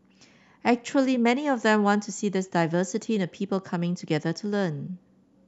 actually many of them want to see this diversity in the people coming together to learn